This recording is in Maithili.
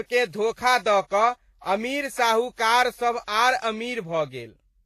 केँ धोखा दऽ कऽ अमीर साहूकार सभ आर अमीर भऽ गेल।